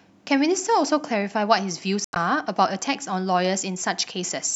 can Minister also clarify what his views are about attacks on lawyers in such cases